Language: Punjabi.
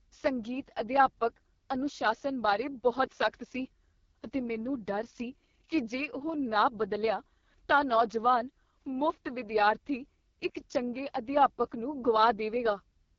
ਸੰਗੀਤ ਅਧਿਆਪਕ ਅਨੁਸ਼ਾਸਨ ਬਾਰੇ ਬਹੁਤ ਸਖਤ ਸੀ, ਅਤੇ ਮੈਨੂੰ ਡਰ ਸੀ ਕੀ ਜੇ ਉਹ ਨਾ ਬਦਲਿਆ ਤਾਂ ਨੌਜਵਾਨ ਮੁਫਤ ਵਿਦਿਆਰਥੀ ਇੱਕ ਚੰਗੇ ਅਧਿਆਪਕ ਨੂੰ ਗੁਆ ਦੇਵੇਗਾ।